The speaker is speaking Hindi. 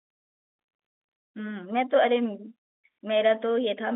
हम्म मैं तो अरे मेरा तो ये था